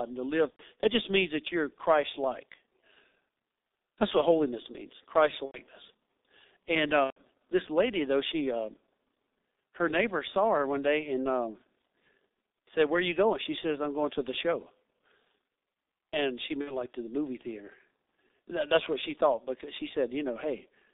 and to live. That just means that you're Christ like. That's what holiness means Christ likeness. And um, this lady, though, she, uh, her neighbor saw her one day and um, said, Where are you going? She says, I'm going to the show. And she meant like to the movie theater. that's what she thought because she said, You know, hey,